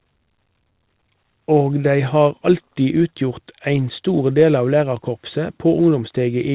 Og dei har alltid utgjort ein stor del av lærarkorpset på ungdomssteget